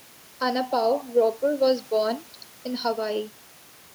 Anapau Roper was born in Hawaii.